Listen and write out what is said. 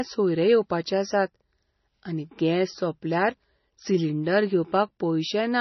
सोयरे येवपाचे आसात, आनी गॅस सोंपल्यार सिलिंडर घेवपाक पयशे नात